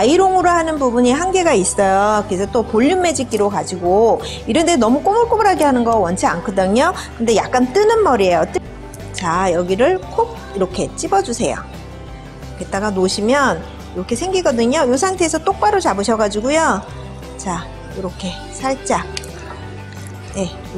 아이롱으로 하는 부분이 한계가 있어요. 그래서 또 볼륨 매직기로 가지고 이런데 너무 꼬물꼬물하게 하는 거 원치 않거든요. 근데 약간 뜨는 머리예요. 자, 여기를 콕 이렇게 찝어주세요. 여기다가 놓으시면 이렇게 생기거든요. 이 상태에서 똑바로 잡으셔가지고요. 자, 이렇게 살짝, 네,